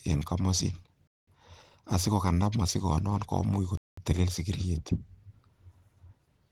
en komosin asikokanab mosigonon komuch kotelel sigiriet.